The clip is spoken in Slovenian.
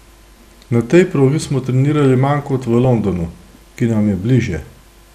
Na tej progi smo trenirali manj kot v Londonu, ki nam je bližje.